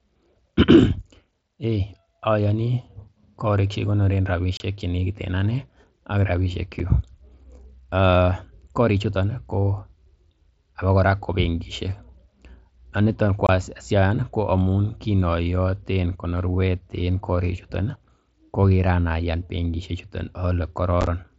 Eiy oyoni korik che kigonren rabishek che negit en ane ak rabisiekyuk, korichuton ko abakora ko benkishek, niton asi ayan ko amun kinoyoten konorwet yuton ko kiran ayan bengishek chuton ole kororon